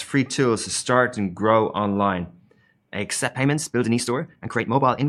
free tools to start and grow online. They accept payments, build an e-store, and create mobile